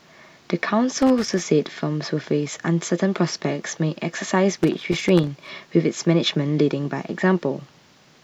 the council also said firms who face uncertain prospects may exercise wage restraint with its management leading by example